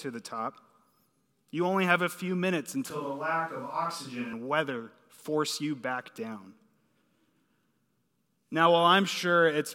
to the top, you only have a few minutes until the lack of oxygen and weather force you back down. Now, while I'm sure it's